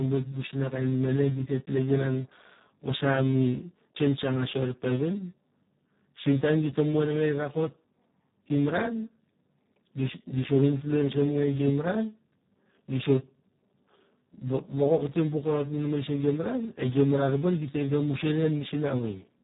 mi busrakain mene getetlikran mi tsingtsang a sor pevin sim taim gita morngaei rakot i marar gisore influencim nge gi marar gi sar vokoit i bu korot i bu marar e gi marar buer ge musare mi sinawei